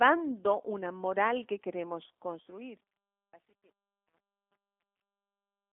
derribando una moral que queremos construir. Así que ah, somos llamados a